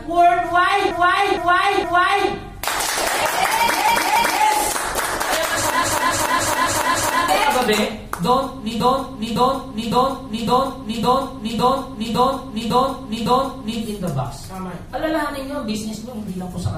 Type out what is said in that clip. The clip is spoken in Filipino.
worldwide. Yes! Kaya masabi ka gabi, don't need in the box. Alalahanin nyo, business mo hindi lang po sa